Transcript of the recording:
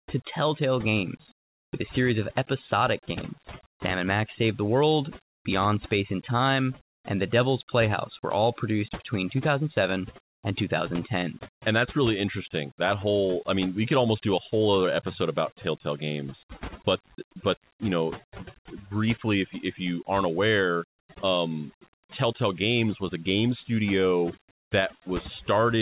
to Telltale Games with a series of episodic games. Sam and Max Save the World, Beyond Space and Time, and The Devil's Playhouse were all produced between 2007 and 2010. And that's really interesting. That whole, I mean, we could almost do a whole other episode about Telltale Games, but, but, you know, briefly, if you, if you aren't aware, um, Telltale Games was a game studio that was started